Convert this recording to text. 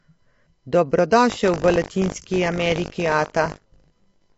Dobrodošel v Latinski Ameriki, ata!